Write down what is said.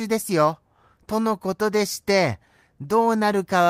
ですよ。とのことでして、どうなるかは